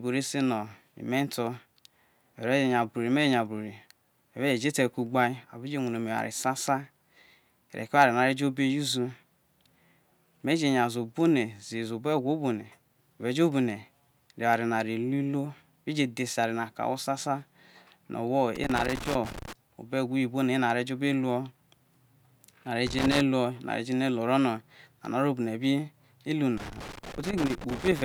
re̱ se no me̱ntol, me̱re̱ riya bru ri me ye̱ nya bra ri, imere je jo ete kugba are je wune ome eware sesa oghere ke awere no ore jo obe yu zu me je nya ze obo no evao obo ne me̱ re̱ jo oboru ro eware no ro lu iluo me re je dhese eware no ro ke ahwo sasa no wo obo̱ egwi iyibo na ene are jo̱ obe ino, are, o ene̱ lu are jo ene̱ luo, ojono o̱rio ro̱ o̱bo ne bi lua we ti giue̱ kpo obe